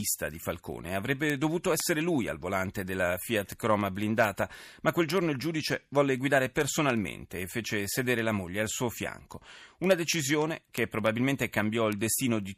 di Falcone. Avrebbe dovuto essere lui al volante della Fiat Croma blindata, ma quel giorno il giudice volle guidare personalmente e fece sedere la moglie al suo fianco. Una decisione che probabilmente cambiò il destino di